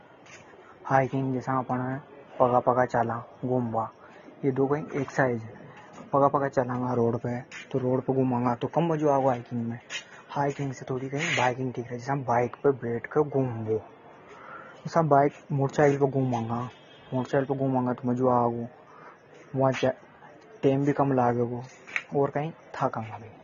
हे। जसा रोड पे चाला पगा पगा तो वा कई हाइकिंग। अर बाइकिंग में कई हे बाइक पे बैठ के घूम बो। बाइकिंग में कई के टेम भी कम लागे।